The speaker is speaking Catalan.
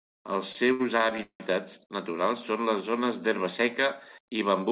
Els seus hàbitats naturals són les zones d'herba seca i bambú